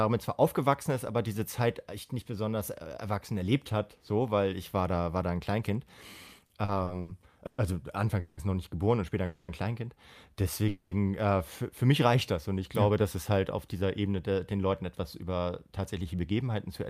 damit zwar aufgewachsen ist, aber diese Zeit echt nicht besonders äh, erwachsen erlebt hat, so, weil ich war da, war da ein Kleinkind. Ähm, also anfangs noch nicht geboren und später ein Kleinkind. Deswegen, äh, für mich reicht das. Und ich glaube, ja. dass es halt auf dieser Ebene de, den Leuten etwas über tatsächliche Begebenheiten zu